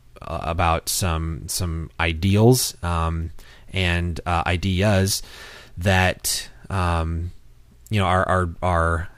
uh, about some some ideals um, and uh, ideas that um, you know, are are are